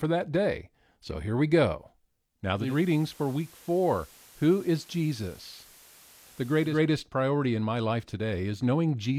for that day. So here we go. Now, the daily readings for week four Who is Jesus? The greatest priority in my life today is knowing